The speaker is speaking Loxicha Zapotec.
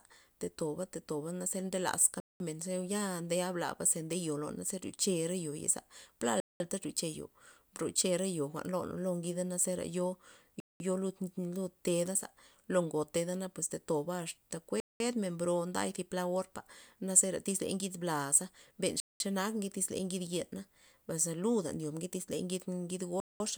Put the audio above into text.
te toba te toba naze nde laskamen ze ya ndela labze nde yo ze ryoche re yo'iza plalta ryoche yo mne broche re yo' lo ngida na zera yo yo lud lud tedaza lo ngo tedana pues ta toba axta kued men bro o nday pla or pa naze iz ngid blaza ben xe nak ingid tyz ngid yena pues ze luda ndyob ngid iz ley ngid ngid goza